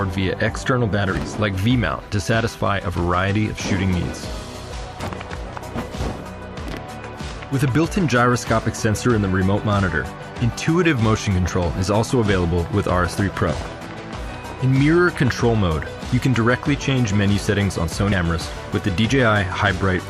via external batteries like V-mount to satisfy a variety of shooting needs. With a built-in gyroscopic sensor in the remote monitor, intuitive motion control is also available with RS3 Pro. In mirror control mode, you can directly change menu settings on Sony cameras with the DJI High-Bright